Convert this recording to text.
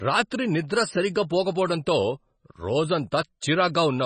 రాత్రి నిద్ర సరిగా పోకపోవడంతో రోజంతా చిరాగ్గా